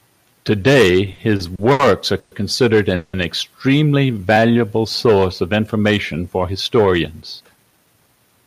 Today his works are considered an extremely valuable source of information for historians.